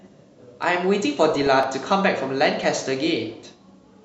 I am waiting for Dillard to come back from Lancaster Gate